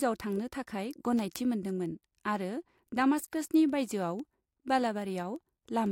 थांनो थाखाय गनायथि मोनदोंमोन आरो दामाश्काशनि बायजोआव बालाबारियाव